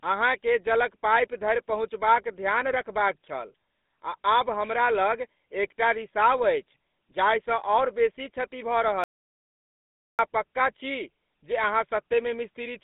अहाँ केँ जलक पाइप धरि पहुँचबाक ध्यान रखबाक छल, आ आब हमरा लग एकटा रिसाव अछि जाहिसँ आओर बेसी क्षति भऽ रहल अहाँ पक्का छी जे अहाँ सत्ते में मिस्त्री